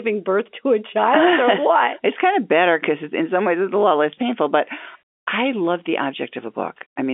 giving birth to a child or what? it's kind of better because in some ways it's a lot less painful, but I love the object of a book. I mean,